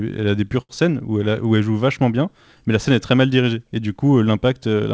des, a des pures scènes où elle, où elle joue vachement bien, mais la scène est très mal dirigée. Et du coup, l'impact l'impact